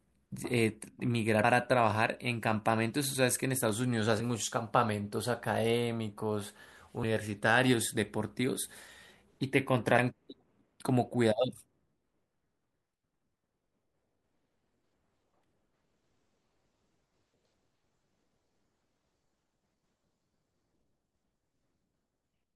eh, t- migrar para trabajar en campamentos. Tú sabes que en Estados Unidos hacen muchos campamentos académicos universitarios, deportivos, y te contratan como cuidador,